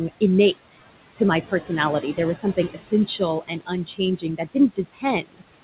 innate to my personality, there was something essential and unchanging that didn't depend